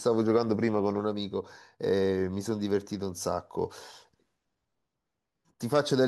stavo giocando prima con un amico e mi sono divertito un sacco. Ti faccio delle